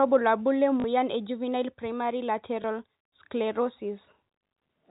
wobulabul lemoyian e Juvenile primary lateral sclerosis?